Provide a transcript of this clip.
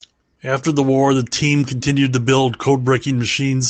After the war, the team continued to build codebreaking machines,